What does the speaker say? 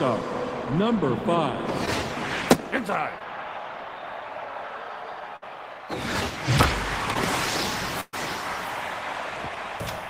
number five. Inside.